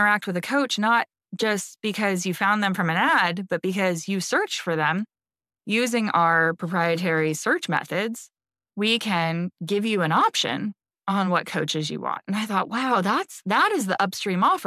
interact with a coach not just because you found them from an ad, but because you searched for them using our proprietary search methods. We can give you an option on what coaches you want. And I thought, wow, that's that is the upstream offer